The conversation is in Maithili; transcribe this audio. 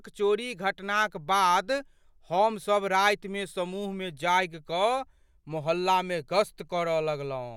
चोरी घटनाक बाद हमसब रातिमे समूहमे जागि कऽ मोहल्लामे गश्त करय लगलहुँ।